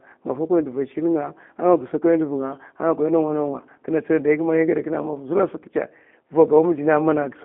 nga fokon ndav nga a nga ndzokon nga kinè tsina day ga sa man yè gada kinè a dayi maffa zura sè kadè, vagau mizlinè a mana gagsa